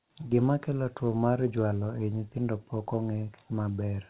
Gima kelo tuo mar jwalo e nyithindo pokong'e maber